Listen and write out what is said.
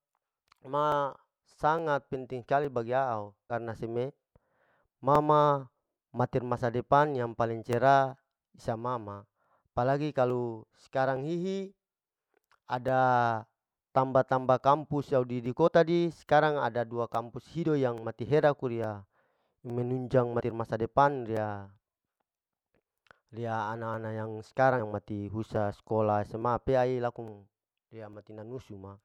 ma sangat penting kali bagi au karna seme, ma ma mater masa depan yang paling cerah sama ma ma, apa lagi kalu skarang hihi ada tamaba-tamba kampus audi dikota di skarang ada dua kampus hido yang mati hera kulia menunjang mater masa depan riya, lia ana-ana yang skarang yang mati husa skolah sma pea e laku riya mati nanusu ma.